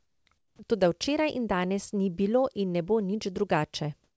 Toda včeraj in danes ni bilo in ne bo nič drugače.